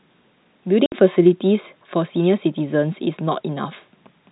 building facilities for senior citizens is not enough